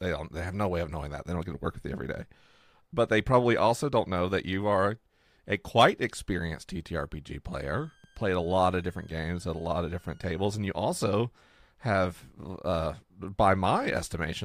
They don't. They have no way of knowing that. They don't get to work with you every day, but they probably also don't know that you are a quite experienced TTRPG player. Played a lot of different games at a lot of different tables, and you also have, uh, by my estimation,